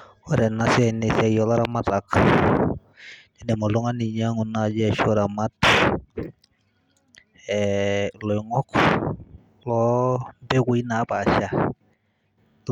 Ore ena siai naa esiai olamaratak, indim oltung'ani ainyang'u ashu nai iramat ee iloing'ok lo mpekui napaasha